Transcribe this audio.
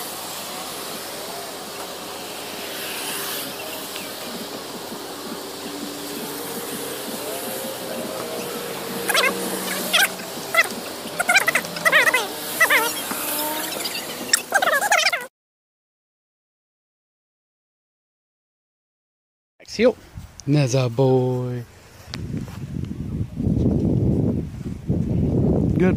Max heel. boy. Good